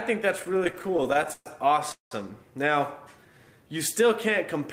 think that's really cool. That's awesome. Now, you still can't compare